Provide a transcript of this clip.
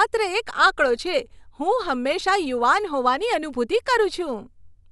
માત્ર એક આંકડો છે. હું હંમેશા યુવાન હોવાની અનુભૂતિ કરું છું.